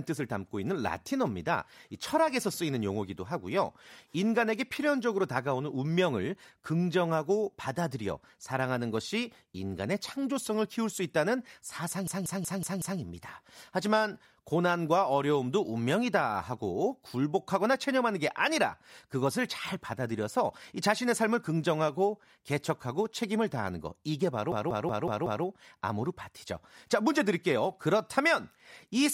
뜻을 담고 있는 라틴어입니다. 이 철학에서 쓰이는 용어기도 하고요. 인간에게 필연적으로 다가오는 운명을 긍정하고 받아들여 사랑하는 것이 인간의 창조성을 키울 수 있다는 사상입니다. 하지만 고난과 어려움도 운명이다 하고 굴복하거나 체념하는 게 아니라 그것을 잘 받아들여서 이 자신의 삶을 긍정하고 개척하고 책임을 다하는 거 이게 바로 아모르 파티죠. 자 문제 드릴게요. 그렇다면 이